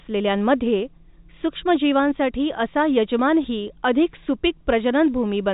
असलेल्यांमध्ये, सूक्ष्मजीवांसाठी असा यजमान ही अधिक सुपीक प्रजननभूमी